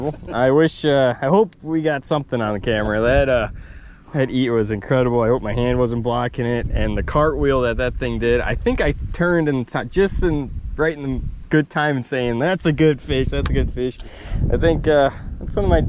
i wish uh, i hope we got something on the camera that uh that eat was incredible i hope my hand wasn't blocking it and the cartwheel that that thing did i think i turned and just in right in the good time and saying that's a good fish that's a good fish i think uh that's one of my